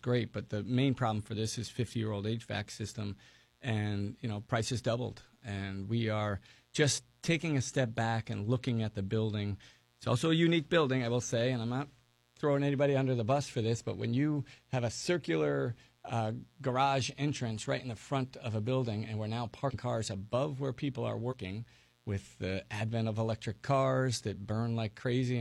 great, but the main problem for this is 50 year old HVAC system. And you know prices doubled, and we are just taking a step back and looking at the building. It's also a unique building, I will say, and I'm not throwing anybody under the bus for this, but when you have a circular uh, garage entrance right in the front of a building, and we're now parking cars above where people are working with the advent of electric cars that burn like crazy